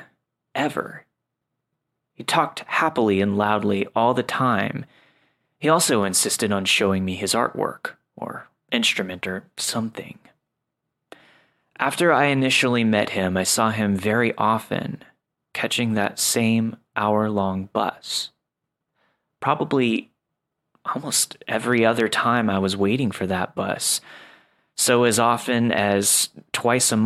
ever. He talked happily and loudly all the time. He also insisted on showing me his artwork, or instrument, or something. After I initially met him, I saw him very often catching that same hour long bus. Probably almost every other time I was waiting for that bus, so as often as twice a